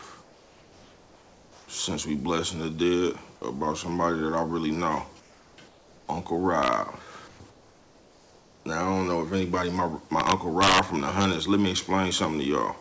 since we blessing the dead about somebody that I really know, Uncle Rob. Now, I don't know if anybody, my, my Uncle Rob from the Hunters, let me explain something to y'all.